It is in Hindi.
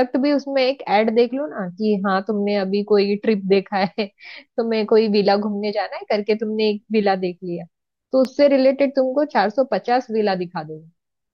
भी उसमें एक ऐड देख लो ना कि हाँ तुमने अभी कोई ट्रिप देखा है तुम्हें कोई विला घूमने जाना है करके तुमने एक विला देख लिया तो उससे रिलेटेड तुमको चार सौ पचास विला दिखा